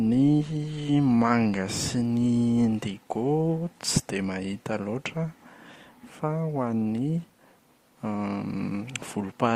Ny manga sy ny indigo tsy dia mahita loatra aho, fa ho an’ny volomparasy